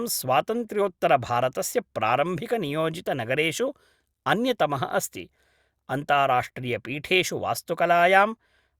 स्वातन्त्र्योत्तरभारतस्य प्रारम्भिकनियोजितनगरेषु अन्यतमः अस्ति, अन्ताराष्ट्रीयपीठेषु वास्तुकलायां,